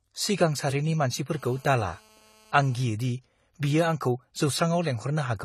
सिगां सारिनि मासिफोरखौ दाला। आं गियोदि बियो आंखौ जौस्राङाव लेंहरनो हागौ।